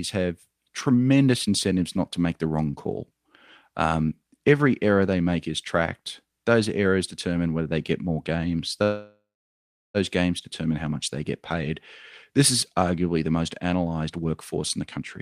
have tremendous incentives not to make the wrong call. Um, every error they make is tracked. Those errors determine whether they get more games. Those games determine how much they get paid. This is arguably the most analyzed workforce in the country.